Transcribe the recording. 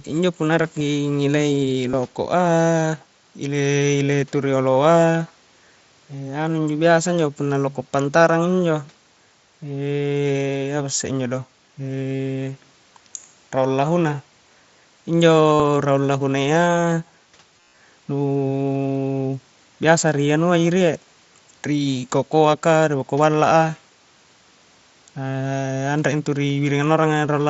injo punna arakki ngilei loko'a, ile-ile tu rioloa anu injo biasa njo punna loko pantarang injo-njo apasse injo do raung lahuna, injo raung lahuna iya nuu biasa ri anua ji rie ri kokoa ka ri boko balla a anre intu ri biring annoranga raung